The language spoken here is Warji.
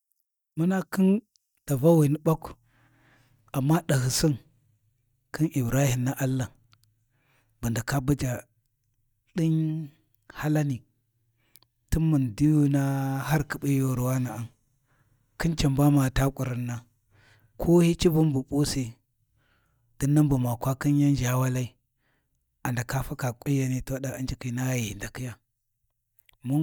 Muna khin davawini baƙ, amma dahyisin khin Ibrahim Na’Allah bu ndaka buja din hallani tin mun diyuna har ghi khiɓi yoriwana’a khin can ba ma taa kuruna ko hi cuuvun bu P’usi dinnan bu ma kwa khin yan ʒha walai a ndaka faka ƙunyani to ɗa U'njiki na ghi ghu ndakiya. Mun